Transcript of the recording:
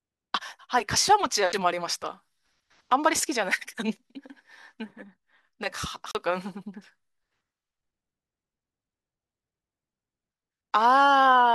はい、柏餅はちもありました。あんまり好きじゃないかな。なんか、は葉とか。あ